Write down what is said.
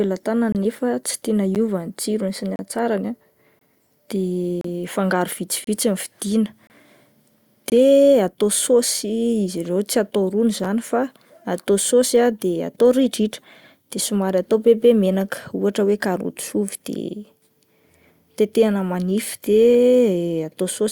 am-pelatanana nefa tsy tiana hiova ny tsirony sy ny hatsarany ah de fangaro vitsivitsy no vidiana de atao sôsy izy ireo, tsy atao rony izany fa atao sôsy ah de atao ridritra de somary atao be be menaka, ohatra karoty sy ovy de tetehina manify de atao sôsy